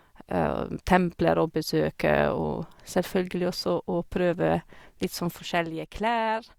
Templer å besøke og selvfølgelig også å prøve litt sånn forskjellige klær